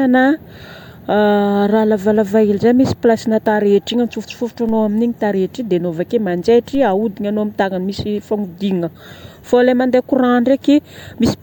raha lavalava hely zay misy place-na taretra igny. Atsofotsofotranao amin'igny taretra igny dia anao avake manjaitry, ahodignanao amin'ny tagnana, misy fanodinana. Fô lay mandeha courant ndraiky, misy